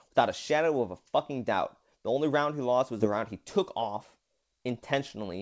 without a shadow of a fucking doubt. The only round he lost was a round he took off intentionally,